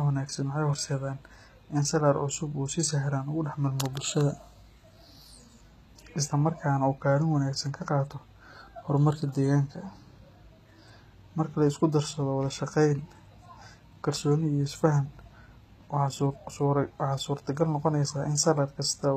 wanaagsan waxay horseedaan in salaar cusub uu si sahlan ugu dhex milmo bulshada, isla markaana uu kaalin wanaagsan ka qaato horumarka deegaanka. Marka la isku darsado wada shaqeyn, kalsooni iyo is faham, waxaa suurtagal noqonaysa in salaar kasta